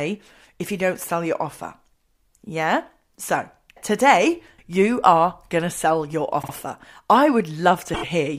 if you don't sell your offer. Yeah? So, today you are going to sell your offer. I would love to hear,